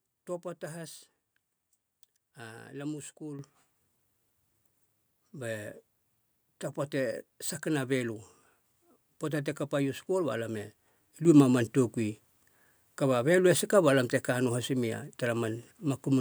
toa poata has a lam u skul be taufa te sakena belu, poata te kapaia u skul balam e luema man toukui ka belu e saka bala te ka noa hasmia tara man makumun